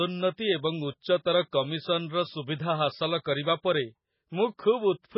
ପଦୋନ୍ନତି ଏବଂ ଉଚ୍ଚତର କମିଶନର ସୁବିଧା ହାସଲ କରିବା ପରେ, ମୁଁ ଖୁବ୍